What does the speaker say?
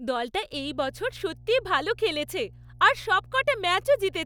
দলটা এই বছর সত্যি ভালো খেলেছে আর সবকটা ম্যাচও জিতেছে।